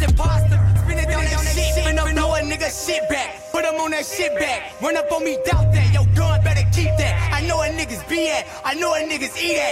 imposter. Spin it down that shit, finna blow a nigga shit back. Put him on that shit back. Run up on me, doubt that. Yo, gun better keep that. I know a niggas be at. I know a niggas eat at